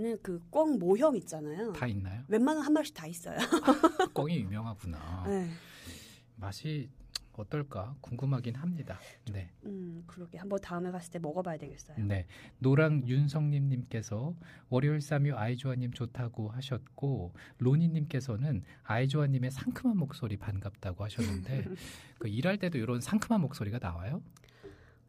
그 꿩 모형 있잖아요. 다 있나요? 웬만한 한 마리씩 다 있어요. 꿩이 유명하구나. 네. 맛이 어떨까 궁금하긴 합니다. 네. 음, 그러게 한번 다음에 갔을 때 먹어봐야 되겠어요. 네. 노랑 윤성님님께서 월요일 삼유 아이조아님 좋다고 하셨고 로니님께서는 아이조아님의 상큼한 목소리 반갑다고 하셨는데 그 일할 때도 이런 상큼한 목소리가 나와요?